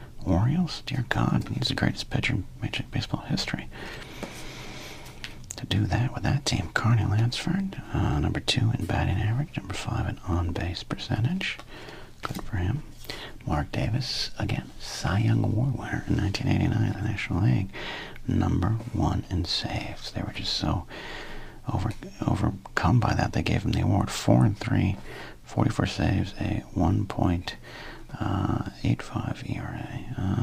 Orioles? Dear God, he's the greatest pitcher in Major League Baseball history. To do that with that team, Carney Lansford, uh, number two in batting average, number five in on-base percentage. Good for him. Mark Davis, again, Cy Young Award winner in 1989 in the National League, number one in saves. They were just so over overcome by that they gave him the award. Four and three, 44 saves, a 1.0. point uh, 8.5 ERA,